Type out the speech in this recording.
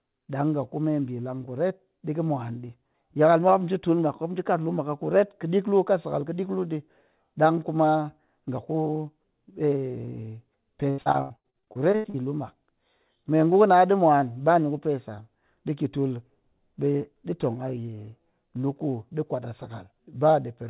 ɗang nga ku meɓi lnag kuret ɗikɨ mwan yakal ɗang mop njii tul mak mop njii kat lu mak a ku ret kɨ ɗikklu ɗi kɨ kat sakal kɨ ɗikklu ɗi, ɗang kuma nga ku kwe pesam kuret yi lumak. Me ngu kɨ na ɗi mwan bani ku pesam ɗi ki tul ɓe ɗi tong a lu ku ɗi kwat a sakal bba ɗi pee